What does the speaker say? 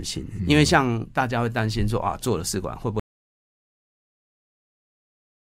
心，因为像大家会担心说啊，做了试管会不